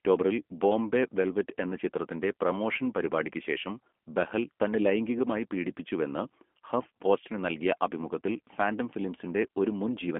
ഒക്ടോബറിൽ ബോംബെ വെൽവെറ്റ് എന്ന ചിത്രത്തിന്റെ പ്രമോഷൻ പരിപാടിക്കുശേഷം ബെഹൽ തന്നെ ലൈംഗികമായി പീഡിപ്പിച്ചുവെന്ന് ഹഫ് പോസ്റ്റിന് നൽകിയ അഭിമുഖത്തിൽ ഫാൻ്റം ഫിലിംസിന്റെ ഒരു മുൻ